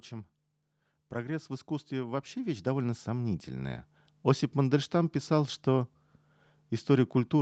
Впрочем, прогресс в искусстве вообще вещь довольно сомнительная. Осип Мандельштам писал, что историю культуры